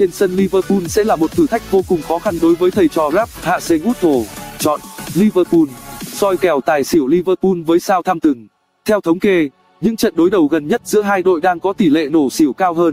trên sân Liverpool sẽ là một thử thách vô cùng khó khăn đối với thầy trò Ralph Hasenhuttl. Chọn Liverpool, soi kèo tài xỉu Liverpool với sao thăm từng. Theo thống kê, những trận đối đầu gần nhất giữa hai đội đang có tỷ lệ nổ xỉu cao hơn.